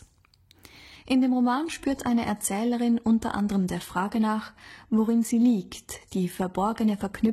In dem Roman spürt eine Erzählerin unter anderem der Frage nach, worin sie liegt, die verborgene Verknüpfung